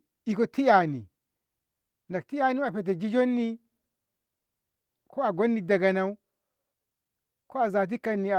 iko 'yani naki yani a fete ki jijonni ko a gonni daganau ko zatikkoni